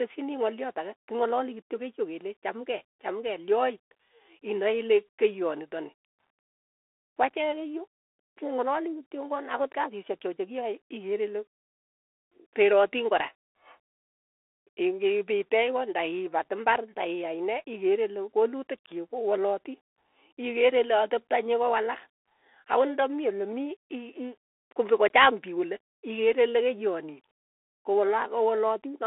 kitesyini ng'oliot ake, king'ololi kityo keiyo keleen chamgei, chamgei, lyoin, inae ile keiyot nitoni, kwacheek keiyo, kengalali kityongan akot kasishek cho chekiyae ikeere ile terotiin kora, ingipiteech koot nda ipaat imbar. nda iyai nee, ikeere ile kolutik chik ko walatiin, ikeere ile atepto nyii kowalat, akot nda mii ole mii ii- ii kombu kochaang piik kole ikeere ile keiyot niin, kokola walatin